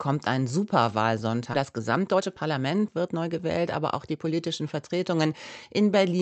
kommt ein Superwahlsonntag Das gesamtdeutsche Parlament wird neu gewählt, aber auch die politischen Vertretungen in